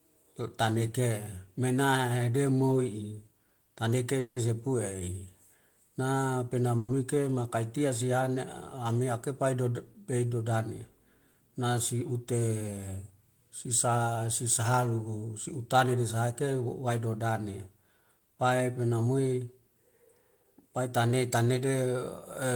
tane ike mena hede moi taneke sepuei na puenamuke makaitia siane ame akea pia dodane nasi ute sisa sisahalu si utane desahaike wi dodane. Pai penamui pai tane tanede